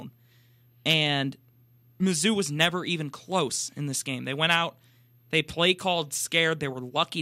And Mizzou was never even close in this game. They went out, they play called scared. They were lucky